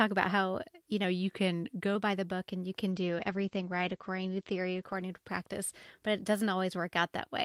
talk about how you know you can go by the book and you can do everything right according to theory, according to practice, but it doesn't always work out that way.